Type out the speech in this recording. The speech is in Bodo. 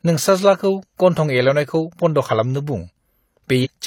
नोंसाज्लाखौ गन्थं एल'नायखौ बन्द खालामनो बुं। बेयो